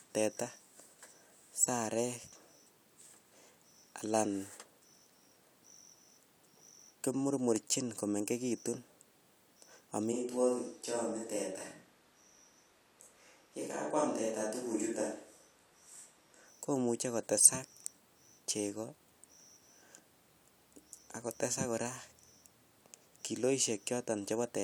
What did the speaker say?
teta sarek alan kimurmurchin komengekitun amitwogik che ome teta, ye kakwam teta tukuchuton komuchi kotesak chego akotesak kora kiloisiek choton chebo